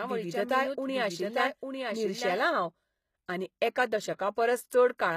खाणावळीच्या मेनूंत विविधताय उणी आशिल्ल्यान निरशेलां हांव आनी एका दशकापरस चड